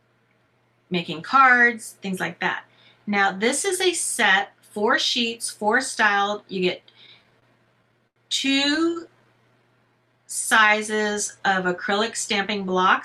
making cards, things like that. Now this is a set, four sheets, four styled. You get two sizes of acrylic stamping blocks